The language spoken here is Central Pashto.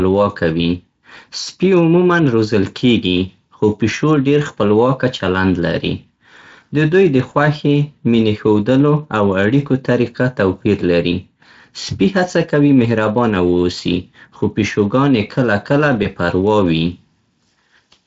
خپلواکه وي. سپي عموماً روزل کېږي؛ خو پیشو ډېر خپلواکه چلند لري. د دوی د خوښې، مینې ښودلو، او اړیکو طریقه توپیر لري. سپي هڅه کوي مهربانه واوسي، خو پیشوګانې کله کله بې‌پروا وي.